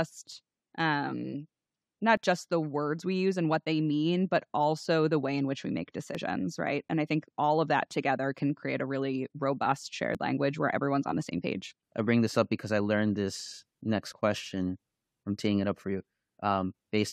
just um, not just the words we use and what they mean, but also the way in which we make decisions, right? And I think all of that together can create a really robust shared language where everyone's on the same page. I bring this up because I learned this next question from teeing it up for you um, based